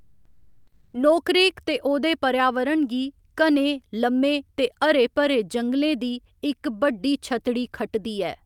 नोकरेक ते ओह्दे पर्यावरण गी घने, लम्मे ते हरे भरे जंगलें दी इक बड्डी छतड़ी खटदी ऐ।